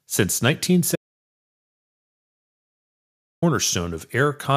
Since 1972, cornerstone of air